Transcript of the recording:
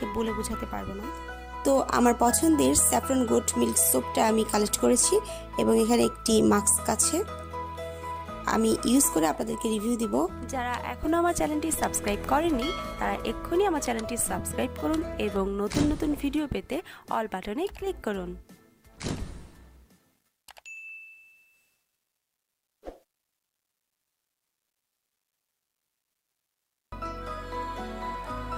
বলে বোঝাতে পারবো না তো আমার পছন্দের স্যাফরন গোট মিল্ক সোপটা আমি কালেক্ট করেছি এবং এখানে একটি মাস্ক আছে আমি ইউজ করে আপনাদেরকে রিভিউ দিব যারা এখনও আমার চ্যানেলটি সাবস্ক্রাইব করেনি তারা এক্ষুনি আমার চ্যানেলটি সাবস্ক্রাইব করুন এবং নতুন নতুন ভিডিও পেতে অল বাটনে ক্লিক করুন